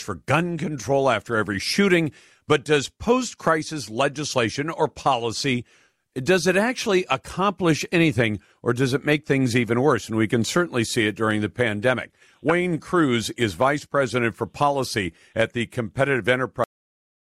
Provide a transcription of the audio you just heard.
for gun control after every shooting. But does post crisis legislation or policy, does it actually accomplish anything or does it make things even worse? And we can certainly see it during the pandemic. Wayne Crews is vice president for policy at the Competitive Enterprise